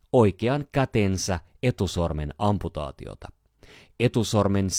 oikean kätensä etusormen amputaatiota. Etusormen